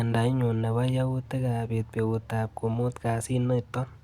kalendainyunebo yautikap bet beutap komut kasitnito.